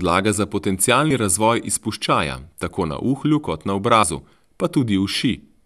podlaga za potencialni razvoj izpuščaja, tako na uhlju kot na obrazu, pa tudi uši!